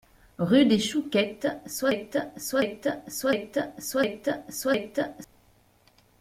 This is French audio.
Rue des Chouquettes, soixante-seize